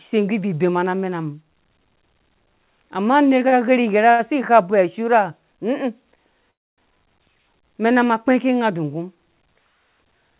isei ngu bibsma na mɛnam amma nerh ka ghɛrhi ghɛra si nga boi a shta ĩĩ mɛnam a kpɛ̃ke na dungum